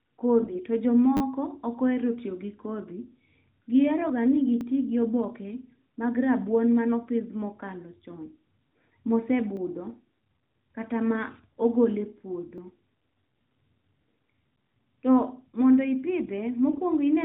kodhi to jomoko ok ohero tiyo gi kodhi. Giheroga ni giti gi oboke mag rabuon mane opidh mokalo chon, mosebudho kata ma ogol e puodho. To mondo ipidhe, mokwongo ineno